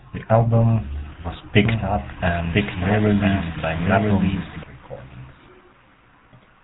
The album was picked up and re-released by MapleMusic Recordings.